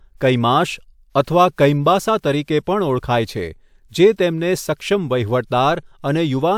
કૈમાશ અથવા કૈમ્બાસા તરીકે પણ ઓળખાય છે, જે તેમને સક્ષમ વહીવટદાર અને યુવાન